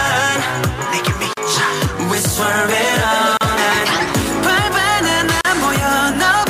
Run 내게 미쳐 Whisper it all night 발바는 안 보여